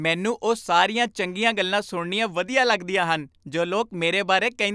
ਮੈਨੂੰ ਉਹ ਸਾਰੀਆਂ ਚੰਗੀਆਂ ਗੱਲਾਂ ਸੁਣਨੀਆਂ ਵਧੀਆ ਲੱਗਦੀਆਂ ਹਨ ਜੋ ਲੋਕ ਮੇਰੇ ਬਾਰੇ ਕਹਿੰਦੇ